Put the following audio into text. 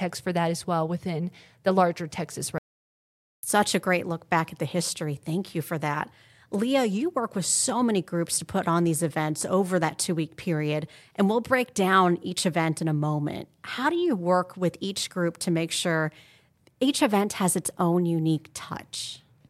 for that as well within the larger Texas Such a great look back at the history. Thank you for that. Leah, you work with so many groups to put on these events over that two week period, and we'll break down each event in a moment. How do you work with each group to make sure each event has its own unique touch?